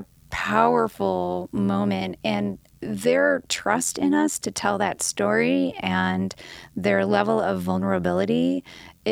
powerful moment. And their trust in us to tell that story and their level of vulnerability